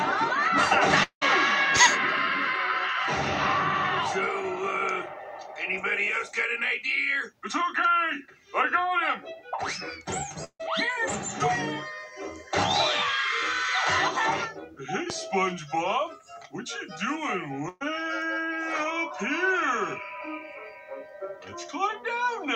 So Anybody else got an idea? It's okay. I got him. hey, SpongeBob. What you doing way up here? Let's climb down